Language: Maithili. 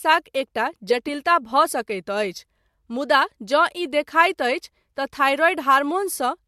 एकटा जटिलता भऽ सकैत अछि मुदा जँ ई देखाइत अछि तँ थाइरॉइड हार्मोनसँ